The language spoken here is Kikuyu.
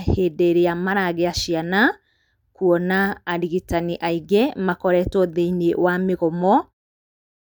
hĩndĩ ĩrĩa maragĩa ciana, kũona arigitani aingĩ makoretwo thĩiniĩ wa mĩgomo na